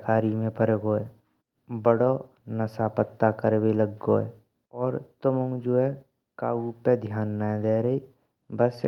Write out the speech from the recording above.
चकारी में पड़ गयो है बड़ो नशा पता करबे लग गयो है। और तुमाहु जो है कयूपे ध्यान नाईये धेराईये बस